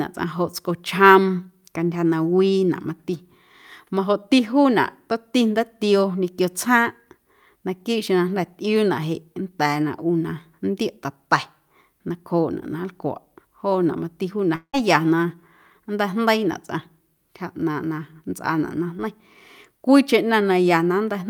tsꞌaⁿ joꞌ tscochjoom cantyja na wiinaꞌ mati majoꞌti juunaꞌ tomti ndaatioo ñequio tsjaaⁿꞌ naquiiꞌ xeⁿ na jnda̱ tꞌiuunaꞌ jeꞌ nnda̱a̱ na ꞌu na nntioꞌ ta̱ta̱ nacjooꞌnaꞌ na nlcwaꞌ joonaꞌ mati juunaꞌ jeeⁿ ya na nnteijndeiinaꞌ tsꞌaⁿ ntyja ꞌnaaⁿꞌ na nntsꞌaanaꞌ na jneiⁿ, cwiicheⁿ ꞌnaⁿ na ya na